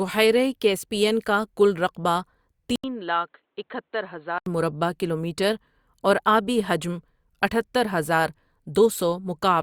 بحیرہ کیسپیئن کا کل رقبہ تین لاکھ اکہترہزار مربع کلومیٹر اور آبی حجم اتھتر ہزار دو سو مکعب